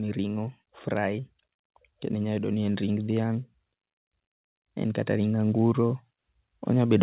ni ring'o fry, kendinyayuodo ni en ring dhiang', en kata ring anguro, onya bedo